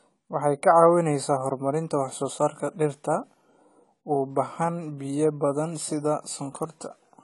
Waxay ka caawisaa horumarinta wax soo saarka dhirta u baahan biyo badan sida sonkorta.